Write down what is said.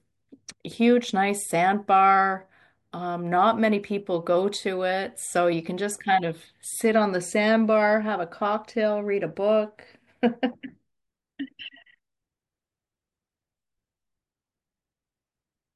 huge, nice sandbar. Um, not many people go to it, so you can just kind of sit on the sandbar, have a cocktail, read a book.